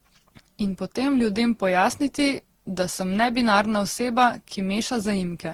In potem ljudem pojasniti, da sem nebinarna oseba, ki meša zaimke.